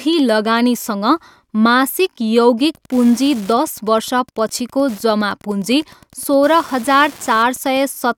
उही लगानीसँग मासिक यौगिक पुँजी दस वर्षपछिको जमा पुँजी सोह्र हजार चार सय